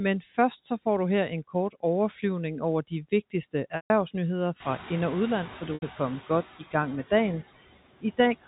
men først så får du her en kort overflyvning over de vigtigste erhvervsnyheder fra ind- og udland, så du kan komme godt i gang med dagen. I dag